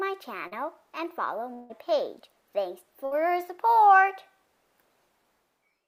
my channel and follow my page. Thanks for your support!